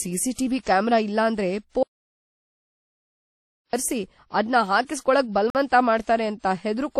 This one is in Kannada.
ಸಿ.ಸಿ.ಟಿ.ವಿ. ಕ್ಯಾಮರಾ ಇಲ್ಲಾಂದ್ರೆ ಕರ್ಸಿ ಅದ್ನ ಹಾಕಿಸ್ಕೊಳಕ್‌ ಬಲ್ವಂತ ಮಾಡ್ತಾರೆ ಅಂತ ಹೆದ್ರುಕೊಂಡು